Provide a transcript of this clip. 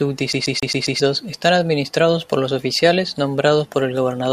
subdistritos están administrados por los oficiales nombrados por el gobernador.